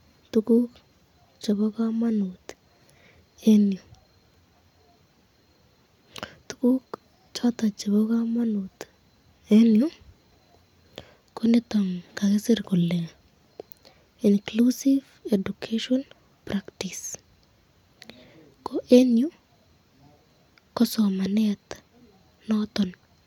tukuk chebo kamanut eng yu , tukuk choton chebo kamanut eng yu ,ko chuton kakisir kele inclusive education practice ko eng yu kosomanet noton